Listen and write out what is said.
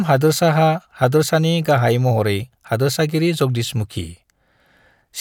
हादोरसाहा हादोरसानि गाहाय महरै हादोरसागिरि जगदीश मुखी,